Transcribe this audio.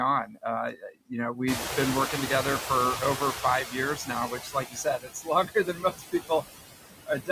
on. Uh, you know, we've been working together for over five years now, which, like you said, it's longer than most people. Uh,